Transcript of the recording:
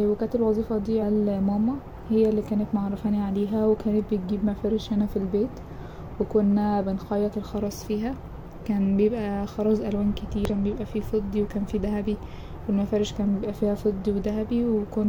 وكانت الوظيفة دي خلال ماما هي اللي كانت معرفاني عليها وكانت بتجيب مفارش هنا في البيت وكنا بنخيط الخرز فيها كان بيبقى خرز ألوان كتير كان بيبقى فيه فضي وكان فيه دهبي والمفارش كان بيبقى فيها فضي ودهبي وكنت